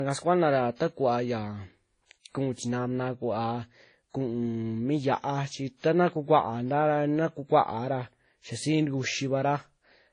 sukuanara takuva yaa ku'un tinana, ku'un mi xia'a chii taa nakukuaa ra, ntaa nakukua ra xaa xi'i ntakuxii vara